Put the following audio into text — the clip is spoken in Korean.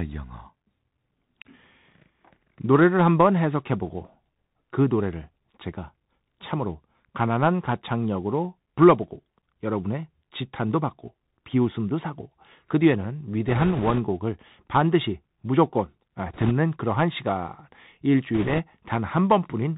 영어 노래를 한번 해석해보고 그 노래를 제가 참으로 가난한 가창력으로 불러보고 여러분의 지탄도 받고 비웃음도 사고 그 뒤에는 위대한 원곡을 반드시 무조건 아, 듣는 그러한 시간 일주일에 단 한 번뿐인